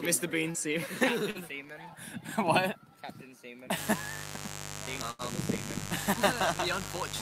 Mr. Bean semen. Captain semen. what? Captain semen. The incredible um, semen. the unfortunate